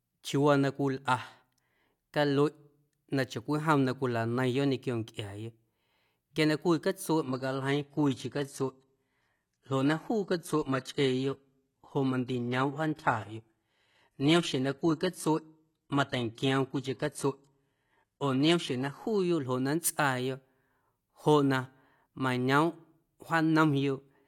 Chiuuwaa na cwilꞌa calueꞌ na chacwijomn na cwilaneiⁿyoꞌ ñequio ncꞌiaayoꞌ quia na cwii catsueꞌ macaljeiiⁿ cwiicheⁿ catsueꞌ ljoꞌ na juu catsueꞌ machꞌeeyoꞌ joꞌ mandiñoomꞌ jaantyjaaꞌyoꞌ niom xjeⁿ na cwii catsueꞌ mateinquioom cwiicheⁿ catsueꞌ oo niom xjeⁿ na juuyoꞌ ljoꞌ na nntsꞌaayoꞌ joꞌ na mañoomꞌ wjaanomyoꞌ